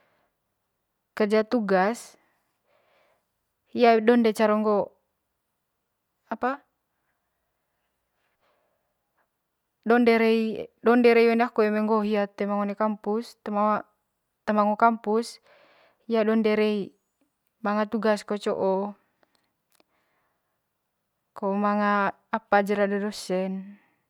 kerja tugas hia donde caro ngo'o apa donde rei donde rei one aku eme ngo hia toe ma one kampus toe ma toe ma ngo kampus hia donde rei manga tugas ko co'o ko manga apa jera de dosen.